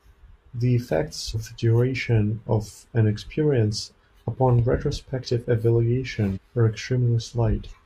The effects of the duration of an experience upon retrospective evaluation are extremely slight.